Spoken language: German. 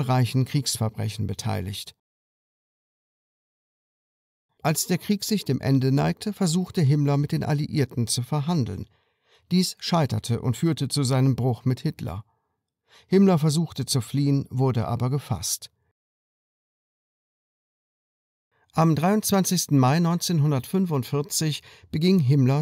zahlreichen Kriegsverbrechen beteiligt. Als der Krieg sich dem Ende neigte, versuchte Himmler mit den Alliierten zu verhandeln. Dies scheiterte und führte zu seinem Bruch mit Hitler. Himmler versuchte zu fliehen, wurde aber gefasst. Am 23. Mai 1945 beging Himmler